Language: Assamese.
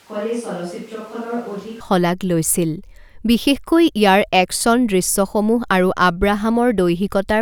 চলচ্চিত্ৰখনৰ অধিক শলাগ লৈছিল, বিশেষকৈ ইয়াৰ একশ্যন দৃশ্যসমূহ আৰু আব্ৰাহামৰ দৈহিকতাৰ